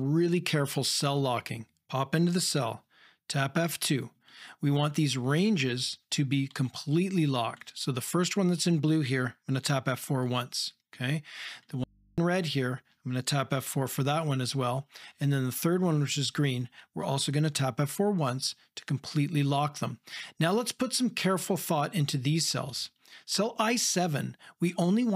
really careful cell locking. Pop into the cell, tap F2, we want these ranges to be completely locked. So the first one that's in blue here, I'm going to tap F4 once. Okay. The one in red here, I'm going to tap F4 for that one as well. And then the third one, which is green, we're also going to tap F4 once to completely lock them. Now let's put some careful thought into these cells. Cell I7, we only